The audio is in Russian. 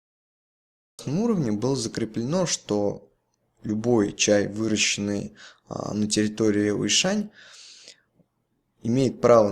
государственном уровне было закреплено, что любой чай, выращенный на территории Уишань, имеет право